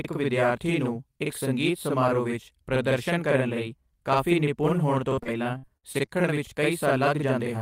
ਇੱਕ ਵਿਦਿਆਰਥੀ ਨੂੰ ਇੱਕ ਸੰਗੀਤ ਸਮਾਰੋਹ ਵਿੱਚ ਪ੍ਰਦਰਸ਼ਨ ਕਰਨ ਲਈ ਕਾਫ਼ੀ ਨਿਪੁੰਨ ਹੋਣ ਤੋਂ ਪਹਿਲਾਂ ਸਿੱਖਣ ਵਿੱਚ ਕਈ ਸਾਲ ਲੱਗ ਜਾਂਦੇ